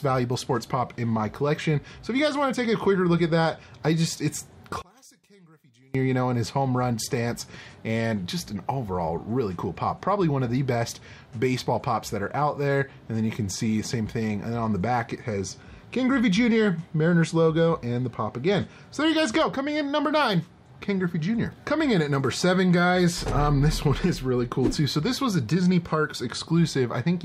valuable sports pop in my collection. So if you guys want to take a quicker look at that, I just, it's classic Ken Griffey Jr., you know, in his home run stance, and just an overall really cool pop. Probably one of the best baseball pops that are out there. And then you can see same thing. And then on the back, it has Ken Griffey Jr., Mariners logo, and the pop again. So there you guys go. Coming in number nine. Ken Griffey Jr. Coming in at number seven, guys, um, this one is really cool too. So this was a Disney Parks exclusive. I think